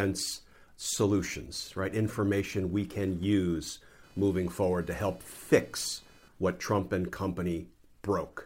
sense solutions, right? Information we can use moving forward to help fix what Trump and company broke.